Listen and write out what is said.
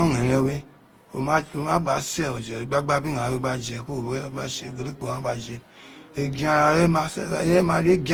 noli egheghen we wo ma gha se oje igba gba biri ighan we gba ja karo biri ekpo ghan gba je egin ara we ireye ma in egin